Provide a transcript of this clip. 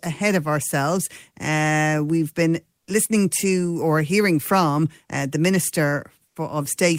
ahead of ourselves. Uh, we've been listening to or hearing from uh, the Minister for, of State,